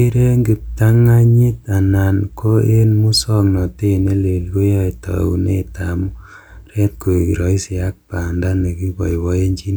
en kiptarng'anyit anan ko en musong'notet neleel koyoe taunetab mung'aret koik roisi ak banda ne kiboiboenyin.